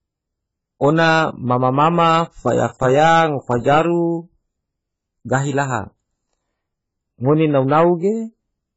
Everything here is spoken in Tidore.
ona mama mama, faya faya ngofa jaru gahi laha ngone nau nau ge